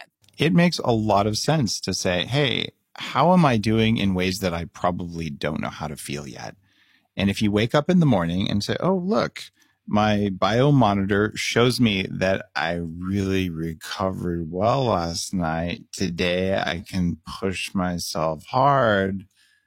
It makes a lot of sense to say, hey, how am I doing in ways that I probably don't know how to feel yet? And if you wake up in the morning and say, oh, look, my bio monitor shows me that I really recovered well last night. Today, I can push myself hard.